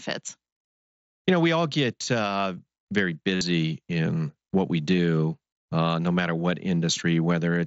benefits. You know, we all get uh, very busy in what we do, uh, no matter what industry, whether it's